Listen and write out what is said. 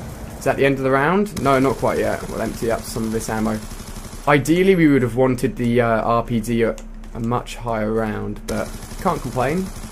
Is that the end of the round? No, not quite yet. We'll empty up some of this ammo. Ideally, we would have wanted the uh, RPD at a much higher round, but can't complain.